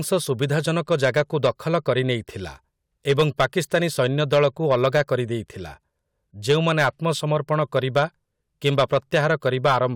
ସୁବିଧାଜନକ ଜାଗାକୁ ଦଖଲ କରିନେଇଥିଲା ଏବଂ ପାକିସ୍ତାନୀ ସୈନ୍ୟଦଳକୁ ଅଲଗା କରିଦେଇଥିଲା, ଯେଉଁମାନେ ଆତ୍ମସମର୍ପଣ କରିବା କିମ୍ବା ପ୍ରତ୍ୟାହାର କରିବା ଆରମ୍ଭ